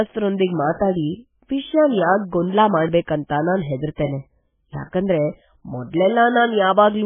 ಗುಮಾಸ್ತರೊಂದಿಗ್ ಮಾತಾಡಿ ವಿಷಯನ್ ಯಾಕ್ ಗೊಂದ್ಲ ಮಾಡ್ಬೇಕ್ ಅಂತ ನಾನ್ ಹೆದರ್ತೆನೆ, ಯಾಕಂದ್ರೆ ಮೊದ್ಲೆಲ್ಲಾ ನಾನ್ ಯಾವಾಗ್ಲೂ